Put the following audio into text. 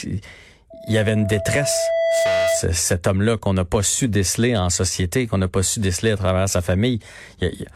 qu'il y avait une détresse, cet homme-là, qu'on n'a pas su déceler en société, qu'on n'a pas su déceler à travers sa famille. Il